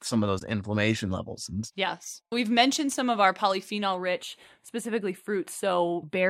some of those inflammation levels. Yes. We've mentioned some of our polyphenol rich, specifically fruits. So